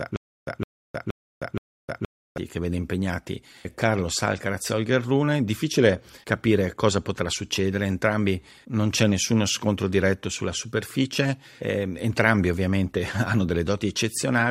che vede impegnati Carlo Salcaraz e Olger Rune. Difficile capire cosa potrà succedere, entrambi non c'è nessuno scontro diretto sulla superficie, eh, entrambi ovviamente hanno delle doti eccezionali.